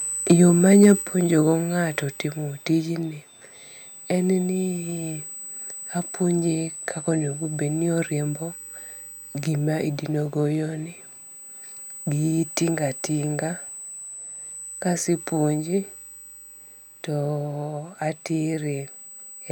e yo manya puonjogo nga'to timo tijni en ni apuonje kaka onego bed ni oriembo gima idinogo yoni gi tinga tinga, kasepuonje to atere